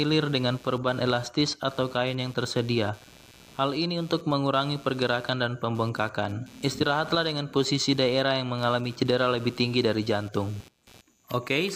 terkilir dengan perban elastis atau kain yang tersedia. Hal ini untuk mengurangi pergerakan dan pembengkakan. Istirahatlah dengan posisi daerah yang mengalami cedera lebih tinggi dari jantung. Oke,